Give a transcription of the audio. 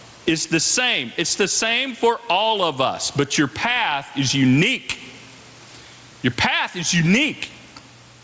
is the same. It's the same for all of us, but your path is unique. Your path is unique.